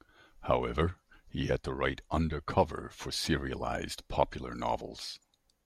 However, he had to write undercover for serialised popular novels.